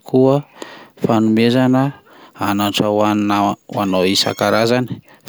koa fanomezana anatra hoana- ho anao isan-karazany